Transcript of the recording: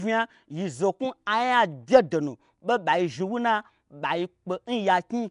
vnya yi zoknwu anyabyedo nu ɓe ɓai zhni wuna ɓai kpe n yaknyi